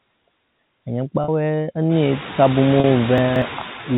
anyamkpa